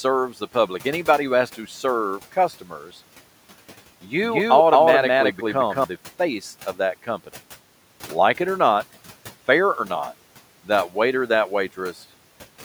serves the public, anybody who has to serve customers you automatically become the face of that company. Like it or not, fair or not, that waiter, that waitress